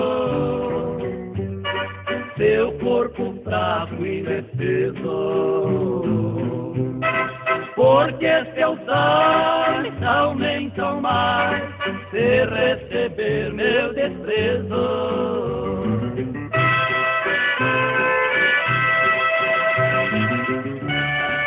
seu corpo fraco e indefeso. Porque seus olhos aumentam mais se receber meu desprezo.